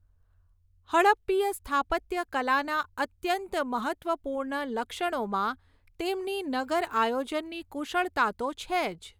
હડપ્પીય સ્થાપત્ય કલાના અત્યંત મહત્ત્વપૂર્ણ લક્ષણોમાં તેમની નગરઆયોજનની કુશળતા તો છે જ.